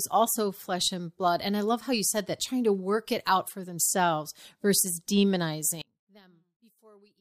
also flesh and blood. And I love how you said that trying to work it out for themselves versus demonizing them mm before we